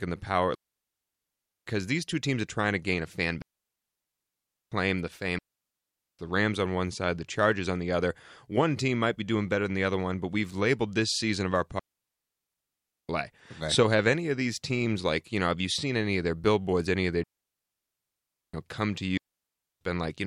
and the power because these two teams are trying to gain a fan reclaim the fame The Rams on one side, the Chargers on the other. One team might be doing better than the other one, but we've labeled this season of our podcast LA. So have any of these teams like you know have you seen any of their billboards, any of their know come to you been like you